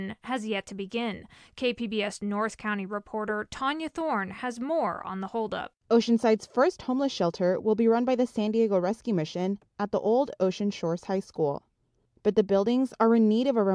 has yet to begin. KPBS North County reporter Tania Thorne has more on the holdup. Oceanside's first homeless shelter will be run by the San Diego Rescue Mission at the old Ocean Shores High School. But the buildings are in need of a